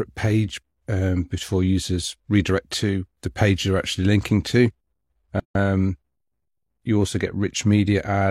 page um, before users redirect to the page they're actually linking to. Um, you also get rich media ads,